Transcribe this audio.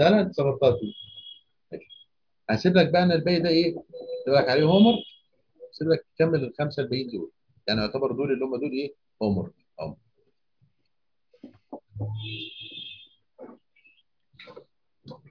سنه 17 هسيب لك بقى انا الباقي ده ايه؟ هسيب لك عليه هومر سيب هسيب لك تكمل ال 45 دول يعني يعتبر دول اللي هم دول ايه؟ هومر هومر